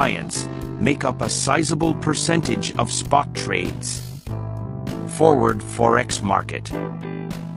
clients, make up a sizable percentage of spot trades. Forward Forex Market